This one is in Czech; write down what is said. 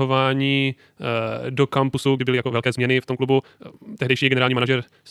stěhování eh, do kampusu, kdy byly jako velké změny v tom klubu, tehdejší generální manažer se